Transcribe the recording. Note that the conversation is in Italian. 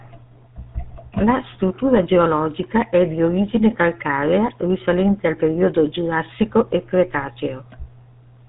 La struttura geologica è di origina calcarea risalente al periodo giurassico e cretaceo.